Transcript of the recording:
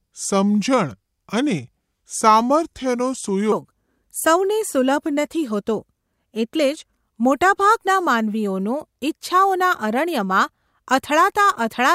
સમજણ, અને, સામર્થ્યનો સુયોગ, સૌને સુલભ નથી હોતો, એટલે જ, મોટાભાગના માનવીઓનું, ઈચ્છાઓના અરણ્યમાં, અથડાતાં